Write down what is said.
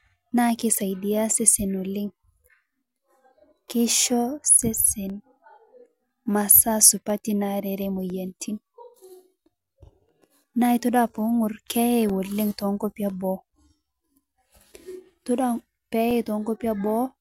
naa keisaidia sesen oleng' keisho sesen masaa supatii nareree moyaritin naa itodua piing'ur keyai oleng' tenkopii eboo itodua peyai tenkopii eboo